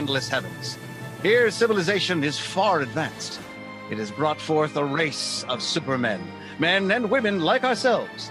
endless heavens. Here, civilization is far advanced. It has brought forth a race of supermen, men and women like ourselves,